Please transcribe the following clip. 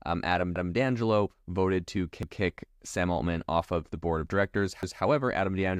um, Adam D'Angelo voted to kick Sam Altman off of the board of directors. However, Adam D'Angelo